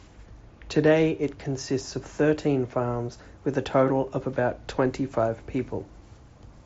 Today it consists of thirteen farms with a total of about twenty-five people.